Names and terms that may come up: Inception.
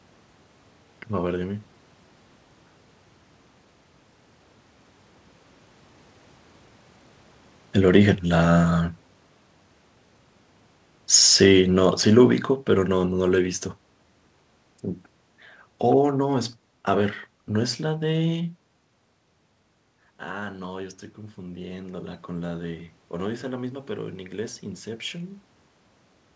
A ver, dime. El origen, la... Sí, no, sí lo ubico, pero no, no, no lo he visto. Oh, no, es... A ver, ¿no es la de... Ah, no, yo estoy confundiéndola con la de... O no dice la misma, pero en inglés, Inception.